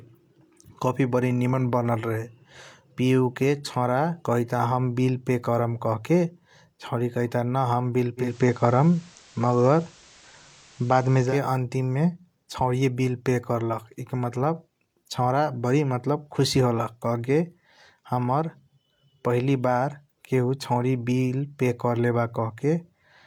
कोफी बारी निमन बनल रहे पिउके उ सौर कहाइट बा हम बिल पे कर्म कहके । सौरी खाइट न हम बिल पे कर्म मगर बदमे जाके अंतिम मे सौरिया बिल पे करलख ईके मतलब सौर बारी खुसी होलख । कहके हाम्रा पहिली बार केहु सौरी बिल पे करले बा कहके